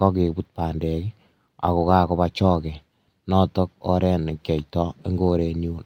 kokebut bandek ii ako kakoba choge, notok oret ne kyoitoi eng korenyu